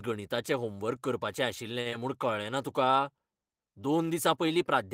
गणिताचें homework करपाचें आशिल्लें म्हूण कळ्ळेंना तुका? दोन दिसां पयलीं